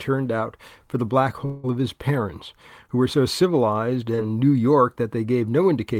turned out, for the black hole of his parents, who were so civilized and New York that they gave no indication